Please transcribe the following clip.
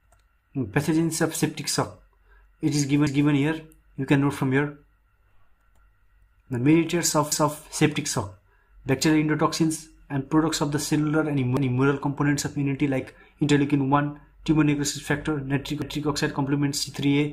Hmm, pathogens of septic shock. It is given here. You can note from here. The mediators of septic shock. Bacterial endotoxins and products of the cellular and humoral components of immunity like interleukin 1, tumor necrosis factor, nitric oxide complement C3A,